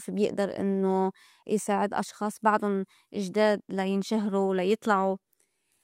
بيئدر إنّو يساعد أشخاص بعدُن جداد لا ينشهرو لا يطلعو.